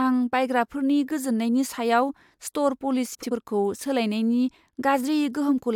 आं बायग्राफोरनि गोजोननायनि सायाव स्ट'र पलिसिफोरखौ सोलायनायनि गाज्रि गोहोमखौ